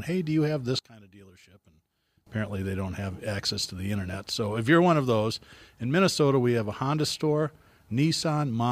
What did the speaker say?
"Hey, do you have this kind of dealership?" And apparently, they don't have access to the internet. So if you're one of those in Minnesota, we have a Honda store, Nissan,